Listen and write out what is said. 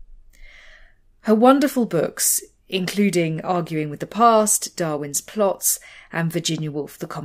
Her wonderful books, including Arguing with the Past, Darwin's Plots, and Virginia Woolf, The Common